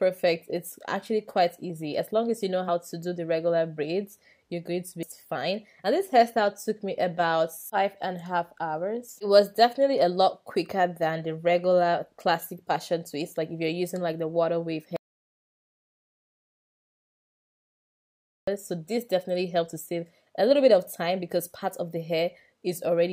perfect. It's actually quite easy. As long as you know how to do the regular braids, you're going to just fine. And this hairstyle took me about five and a half hours. It was definitely a lot quicker than the regular classic passion twist. Like if you're using like the water wave hair hours. So this definitely helped to save a little bit of time because part of the hair is already